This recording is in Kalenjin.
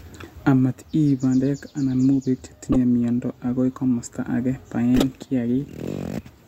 Amat iip bandek anan mobek chetinye miondo agoi komosta age, paen kiagik